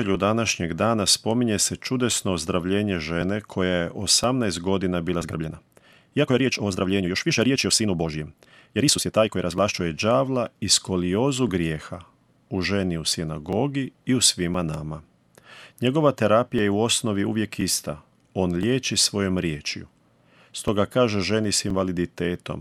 današnjeg dana spominje se čudesno ozdravljenje žene koja je 18 godina bila zgrbljena. Iako je riječ o ozdravljenju, još više riječ je o Sinu Božijem, jer Isus je taj koji razvlašćuje đavla i skoliozu grijeha, u ženi u sinagogi i u svima nama. Njegova terapija je u osnovi uvijek ista, on liječi svojom riječju. Stoga kaže ženi s invaliditetom,